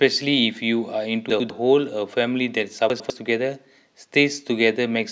especially if you are into the whole of family that suffers together stays together